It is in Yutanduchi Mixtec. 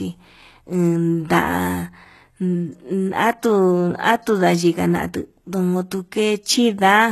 endaa atu atu nayikana tuu tunu tukechí